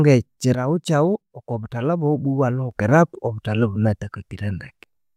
ekirawukyawu oko buthalha bwawu iwalhuhikirako obuthalha ibunathakathire ndeke.